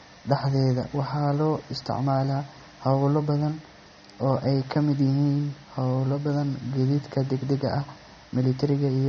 dhexdeeda. Waxaa loo isticmaalaa hawlo badan oo ay ka mid yihiin badbaadinta, gaadiidka degdega ah, militariga, iyo